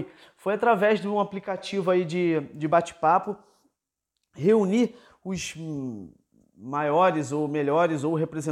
Foi através de um aplicativo aí de, de bate-papo reunir os maiores ou melhores ou